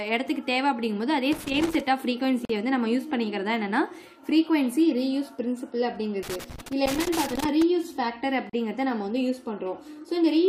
இடத்துக்கு தேவை அப்படிங்கும்போது அதே சேம் செட் ஆஃப் ஃப்ரீக்வன்சியை வந்து நம்ம யூஸ் பண்ணிக்கிறதா என்னென்னா ஃப்ரீக்வன்சி ரீயூஸ் பிரின்சிபிள் அப்படிங்கிறது இதில் என்னென்னு பார்த்தோன்னா ரீயூஸ் ஃபேக்டர் அப்படிங்கிறத நம்ம வந்து யூஸ் பண்ணுறோம் ஸோ இந்த